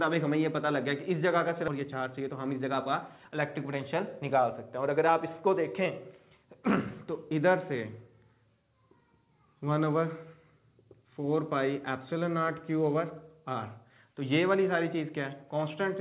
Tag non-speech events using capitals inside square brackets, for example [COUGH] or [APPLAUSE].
मुताबिक हमें ये पता लग गया कि इस जगह का सिर्फ और ये चार चाहिए तो हम इस जगह का इलेक्ट्रिक पोटेंशियल निकाल सकते हैं और अगर आप इसको देखें [CLEARS THROAT] तो इधर से one over four pi epsilon naught Q over R तो ये वाली सारी चीज़ क्या है कॉन्स्टेंट